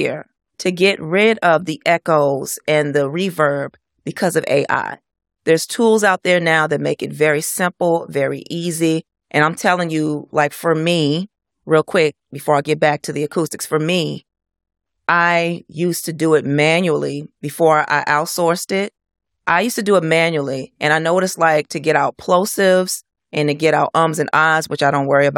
to get rid of the echoes and the reverb because of AI. There's tools out there now that make it very simple, very easy. And I'm telling you, like for me, real quick, before I get back to the acoustics, for me, I used to do it manually before I outsourced it. I used to do it manually, and I know what it's like to get out plosives and to get out ums and ahs, which I don't worry